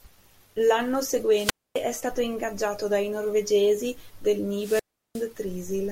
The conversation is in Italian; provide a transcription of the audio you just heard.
L'anno seguente, è stato ingaggiato dai norvegesi del Nybergsund-Trysil.